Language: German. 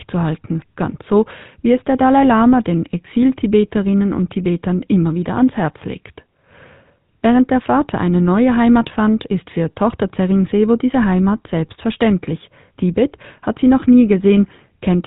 zu halten, ganz so, wie es der Dalai Lama den Exil-Tibeterinnen und Tibetern immer wieder ans Herz legt. Während der Vater eine neue Heimat fand, ist für Tochter Zeringsevo diese Heimat selbstverständlich. Tibet hat sie noch nie gesehen, kennt